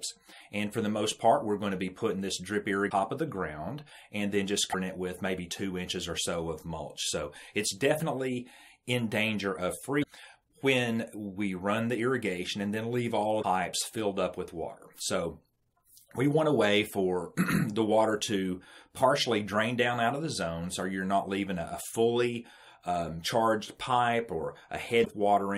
And for the most part, we're going to be putting this drip irrigation top of the ground and then just it with maybe two inches or so of mulch. So it's definitely in danger of freezing when we run the irrigation and then leave all pipes filled up with water. So we want a way for the water to partially drain down out of the zone so you're not leaving a, fully um, charged pipe or a head with water